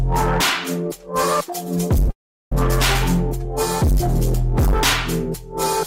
Thank